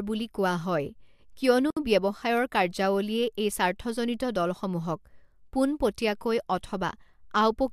বুলি কোৱা হয় কিয়নো ব্যৱসায়ৰ কাৰ্যাৱলীয়ে এই স্বাৰ্থজনিত দলসমূহক পোনপটীয়াকৈ অথবা